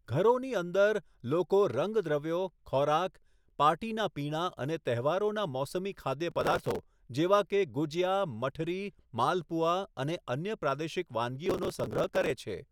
ઘરોની અંદર, લોકો રંગદ્રવ્યો, ખોરાક, પાર્ટીનાં પીણાં અને તહેવારોના મોસમી ખાદ્યપદાર્થો જેવા કે ગુજિયા, મઠરી, માલપુઆ અને અન્ય પ્રાદેશિક વાનગીઓનો સંગ્રહ કરે છે.